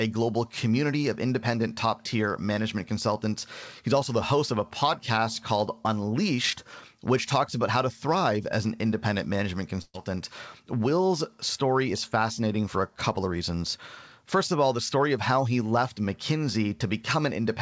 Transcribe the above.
a global community of independent top tier management consultants. He's also the host of a podcast called Unleashed, which talks about how to thrive as an independent management consultant. Will's story is fascinating for a couple of reasons. First of all, the story of how he left McKinsey to become an independent